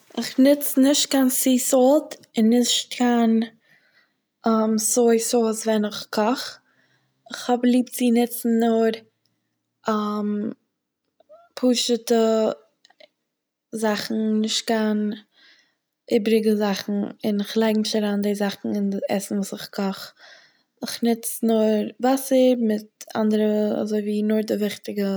איך נוץ נישט קיין סי סאלט און נישט קיין סוי סאוס ווען איך קאך, כ'האב ליב צו נוצן נאר פשוטע זאכן נישט קיין איבריגע זאכן און איך לייג נישט אריין די זאכן אין די עסן וואס איך קאך, איך נוץ נאר וואסער מיט אנדערע- נאר אזוי ווי וויכטיגע